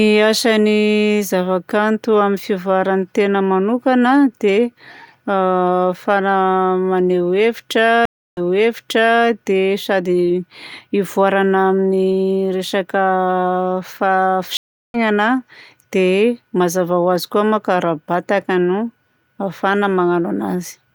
Ny asan'ny zavakanto amin'ny fivoaran'ny tena manokagna dia a ahafahana maneho hevitra dia sady ivoarana amin'ny resaka fa- fisaignana dia mazava ho azy koa moa fa ara-batagna no ahafahana magnano anazy.